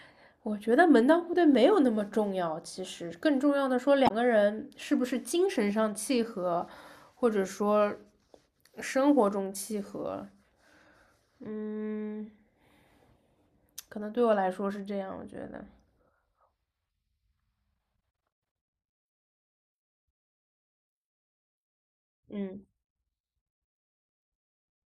我觉得门当户对没有那么重要。其实更重要的说，两个人是不是精神上契合，或者说生活中契合，嗯，可能对我来说是这样，我觉得，嗯。